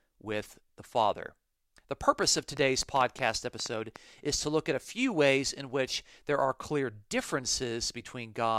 with the Father. The purpose of today's podcast episode is to look at a few ways in which there are clear differences between God